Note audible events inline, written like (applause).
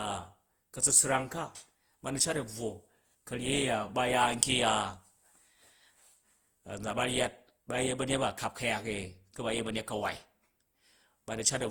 (hesitation) ka̱tsutsrang ka ba nu eat a̱bvwo ka̱ryi a̱ya ba ya nkyingya a̱nzan ba nyat, ba yet ba̱nyet ba a̱ kap ku̱yak, ku ba yet ba̱nyot ka̱wai, ba nu cat a̱